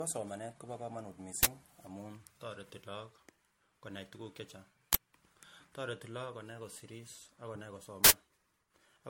bo somanet kobo komonut missing amun toreti look konai tukuk chechang toretii look konai kosiris ak konai kosoman ak